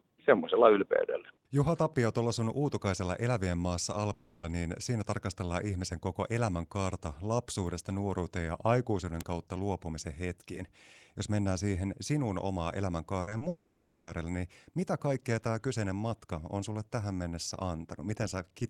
semmoisella ylpeydellä. Juha Tapio, tuolla sun uutukaisella Elävien maassa albumilla, niin siinä tarkastellaan ihmisen koko elämänkaarta lapsuudesta, nuoruuteen ja aikuisuuden kautta luopumisen hetkiin. Jos mennään siihen sinun omaa elämänkaareen äärelle, niin mitä kaikkea tämä kyseinen matka on sulle tähän mennessä antanut? Miten sä